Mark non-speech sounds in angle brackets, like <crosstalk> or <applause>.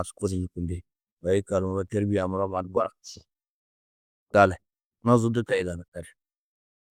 budi su nûkundi. Toi yikallu têrbie-ã muro mannu <unintelligible> gali, nozundu de yidanú niri.